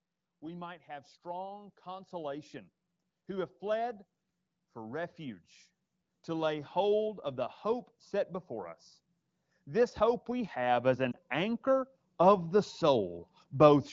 we might have strong consolation, who have fled for refuge, to lay hold of the hope set before us. This hope we have as an anchor of the soul both